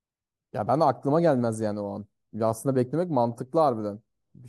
Ya ben de aklıma gelmez yani o an. Ya aslında beklemek mantıklı harbiden. Bir